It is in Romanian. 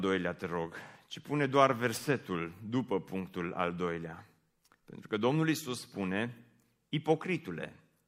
doilea, te rog, ci pune doar versetul după punctul al doilea. Pentru că Domnul Isus spune, ipocritule,